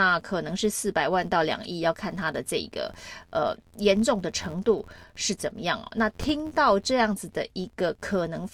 那可能是四百万到两亿，要看它的这个呃严重的程度是怎么样哦。那听到这样子的一个可能